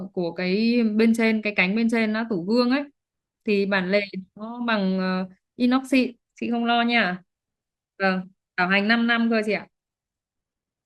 của cái bên trên cái cánh bên trên nó tủ gương ấy thì bản lề nó bằng ờ, inox xịn chị không lo nha vâng bảo hành 5 năm cơ chị ạ